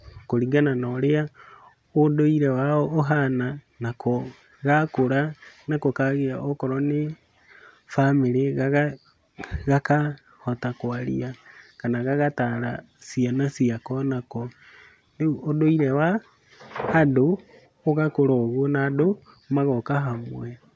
kũringana na ũrĩa ũndũire wao ũhana, nako gakũra nako kagĩa okorwo nĩ bamĩrĩ, gakahota kwaria kana gagataara ciana ciako nako. Rĩu ũndũire wa andũ ũgakũra ũguo na andũ magoka hamwe